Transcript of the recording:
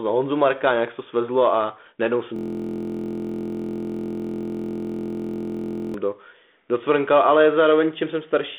poznal Honzu Marka, nějak se to svezlo a najednou jsem tam do, docvrnkal, ale zároveň čím jsem starší